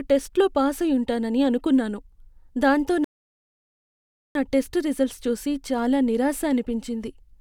టెస్ట్లో పాసయుంటానని అనుకున్నాను, దాంతో నా టెస్ట్ రిజల్ట్స్ చూసి చాలా నిరాశ అనిపించింది.